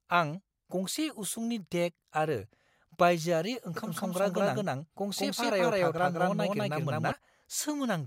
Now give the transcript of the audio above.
आं गंसे उसुंनि डेक आरो बायजोआरि ओंखाम संग्रा गोनां गंसे भारायाव थाग्रा न' नागिरना मोन्ना सोमोनांदोंमोन।